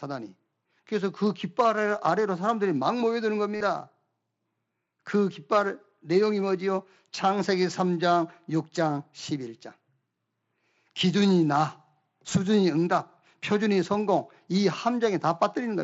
사단이. 그래서 그 깃발 아래로 사람들이 막 모여드는 겁니다. 그 깃발 내용이 뭐지요? 창세기 3장, 6장, 11장. 기준이 나. 수준이 응답, 표준이 성공, 이 함정에 다 빠뜨리는